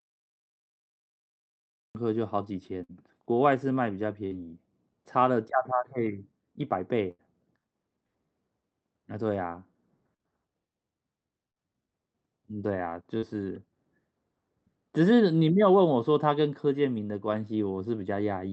实克就好几千，国外是卖比较便宜，差了价差可以一百倍。啊，对啊，嗯，对啊，就是，只是你没有问我说他跟柯建明的关系，我是比较讶